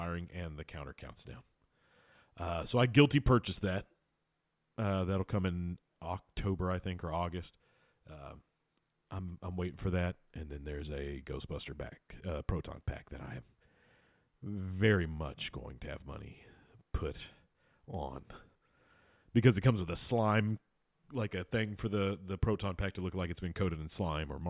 firing, and the counter counts down. Uh, so I guilty purchased that. Uh, that'll come in October, I think, or August. Uh, I'm I'm waiting for that. And then there's a Ghostbuster back uh, proton pack that I am very much going to have money put on because it comes with a slime like a thing for the the proton pack to look like it's been coated in slime or